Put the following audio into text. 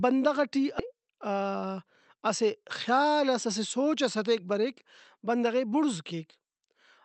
بندغ ٹی اسہ اسہ خیالس اسہ سوچس ہتیک بریک بندغے بُڑز کیک